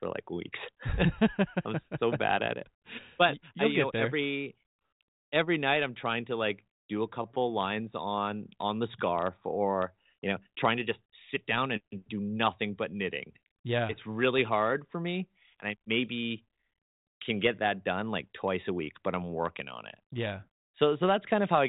for like weeks. I'm so bad at it. But uh, You'll I, you know, there. every every night I'm trying to like do a couple lines on on the scarf or you know, trying to just sit down and do nothing but knitting. Yeah. It's really hard for me and I maybe can get that done like twice a week, but I'm working on it. Yeah. So so that's kind of how I